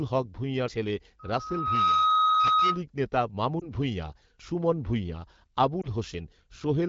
হক ভূঁইয়ার ছেলে রাসেল ভূঁইয়া, ছাত্রলীগ নেতা মামুন ভূঁইয়া, সুমন ভূঁইয়া, আবুল হোসেন, সোহেল